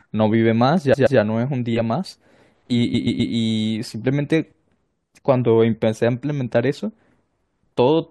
no vive más, ya no es un día más, y, y simplemente cuando empecé a implementar eso, todo,